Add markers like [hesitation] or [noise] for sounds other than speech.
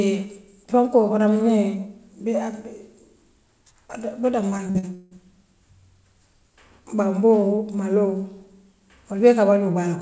finkoo badami ňee bi a bi [hesitation] wool dammaalu teŋ bamboo, maaloo wool bee ka baluule baa la